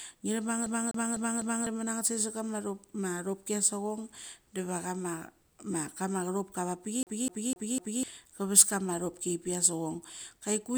nge themananget save savet kama athopki chia saong deva chama chopka pa chia cha vas krama athopki chia saong. Kaiki